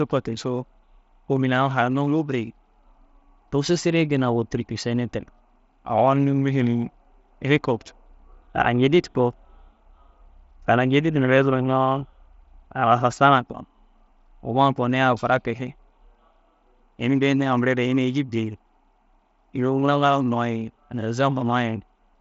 kege tigisoo kôomil aŋ harayinnoo ŋûfur yi. Dugusu sirina ginna ôwoturi cussuu ni terg. Ogon mišil ini goo sana jedid koo sana jedid mire duro ñoo halas rasa sana koo huma niĩya ra kuraa ke ši ini geyidiŋa mire re ini êjib geyin iyo naŋala huma ye nizam huma ye